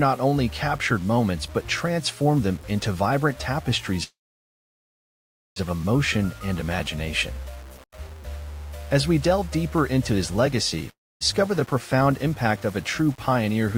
not only captured moments but transformed them into vibrant tapestries of emotion and imagination. As we delve deeper into his legacy, discover the profound impact of a true pioneer